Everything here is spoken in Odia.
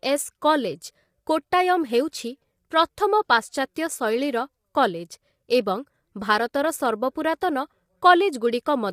କଲେଜ, କୋଟ୍ଟାୟମ୍ ହେଉଛି ପ୍ରଥମ ପାଶ୍ଚାତ୍ୟ ଶୈଳୀର କଲେଜ ଏବଂ ଭାରତର ସର୍ବପୁରାତନ କଲେଜ୍‌ଗୁଡ଼ିକ